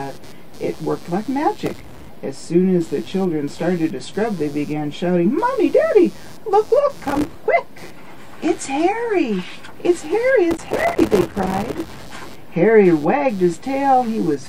It worked like magic. As soon as the children started to scrub, they began shouting, Mommy, Daddy, look, look, come quick. It's Harry! It's Harry! It's Harry! they cried. Harry wagged his tail. He was